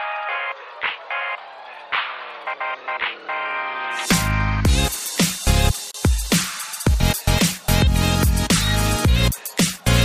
you.